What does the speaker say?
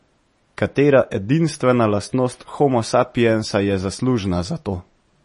Katera edinstvena lastnost Homo sapiensa je zaslužna za to?